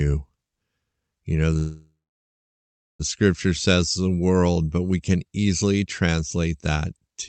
You know, the scripture says the world, but we can easily translate that to